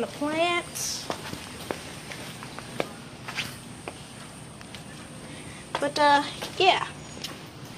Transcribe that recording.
the plants. But, uh, yeah.